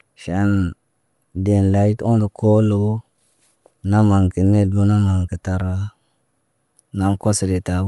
Ʃann den layit oŋg lo koolo naman kə neeb naaŋg kə tara nam kosole le tabuu